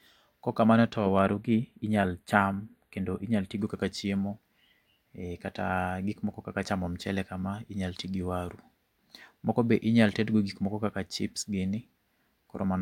Kok kamano to waru gi inyalo cham, kendo inyalo ti godo kaka chiemo. Ee kata gik moko kaka chamo mchele kama, inyalo ti gi waru. Moko be inyalo tedgo gik moko kaka chips gini, koro mano